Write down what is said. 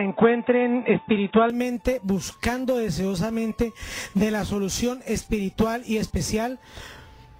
encuentren espiritualmente buscando deseosamente de la solución espiritual y especial